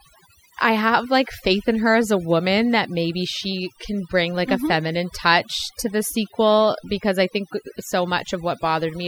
I have like faith in her as a woman that maybe she can bring like mm-hmm. a feminine touch to the sequel because I think so much of what bothered me